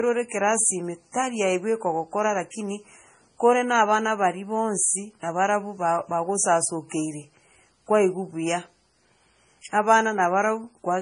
ere ekerasi ime, tari aye bweka ogokora lakini kore na abana baria boonsi nabarabwo ba bagosasokeire, kwaigwa buya, abana nabarabwo